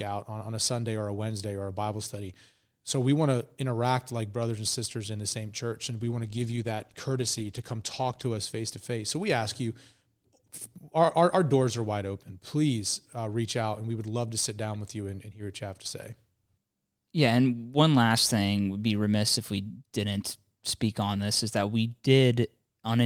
out on, on a Sunday or a Wednesday or a Bible study. So we want to interact like brothers and sisters in the same church, and we want to give you that courtesy to come talk to us face to face. So we ask you our, our, our, doors are wide open. Please uh, reach out, and we would love to sit down with you and, and, hear what you have to say. Yeah, and one last thing would be remiss if we didn't speak on this is that we did